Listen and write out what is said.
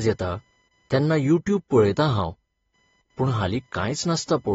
येता तेन्ना युट्यूब पळयतां हांव. पूण हालीं कांयच नासता